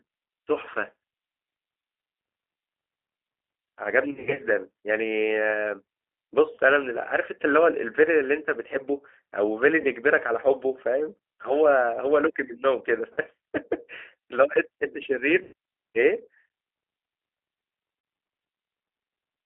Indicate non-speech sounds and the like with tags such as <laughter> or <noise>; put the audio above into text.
تحفه عجبني جدا يعني آه، بص انا من ال- عارف انت اللي هو ال- الفيلن اللي انت بتحبه او فيلن يجبرك على حبه فاهم هو هو لوكي منهم كده فاهم <laughs> اللي هو انت انت شرير ايه